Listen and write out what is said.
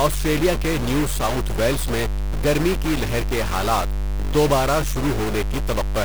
Australia کے New South Wales میں گرمی کی لہر کے حالات دوبارہ شروع ہونے کی توقع